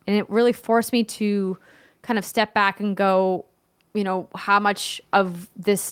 and it really forced me to kind of step back and go you know, how much of this